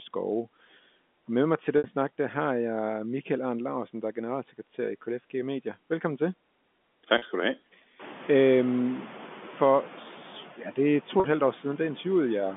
Skove. Og med mig til den snak, der har jeg Michael Arndt Larsen, der er generalsekretær i KLFG Media. Velkommen til. Tak skal du have. Øhm, for ja, det er to og et halvt år siden, der interviewede jeg